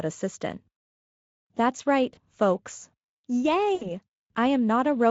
assistant. That's right, folks. Yay! I am not a